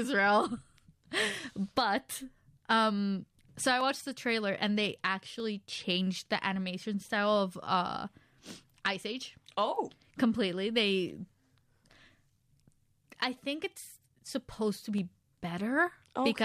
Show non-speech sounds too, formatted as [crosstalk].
Israel, [laughs] but um, so I watched the trailer and they actually changed the animation style of uh, Ice Age. Oh, completely. They, I think it's supposed to be better okay. because